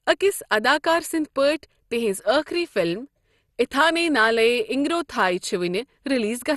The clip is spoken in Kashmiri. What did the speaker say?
أکِس اداکار سنٛدۍ پٲٹھۍ تہنٛز آخری فلم اِتھانے نالیے انگِروتھٲے چھِ وُنہِ ریلیز